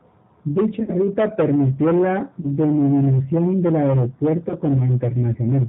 Dicha ruta permitió la denominación del aeropuerto como 'internacional'.